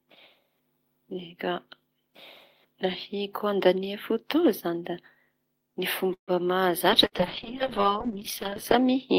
e! Eka, ny ahiko andania fotoa izañy ny fomba mahazatra da ahian avao misasa, mihina,